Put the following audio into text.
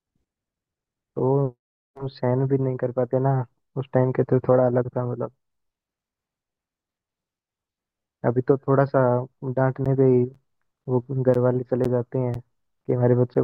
तो वो सहन भी नहीं कर पाते ना उस टाइम के तो थोड़ा अलग था मतलब अभी तो थोड़ा सा डांटने पे ही वो घर वाले चले जाते हैं कि हमारे बच्चे